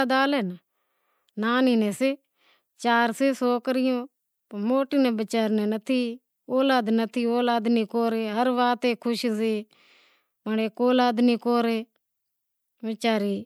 ہالے، نانہی سے چار سے سوکریوں موٹی وچاری نیں اولاد نتھی اولاد نی کور اے بیزو ہر وات نی خوش سے وچاری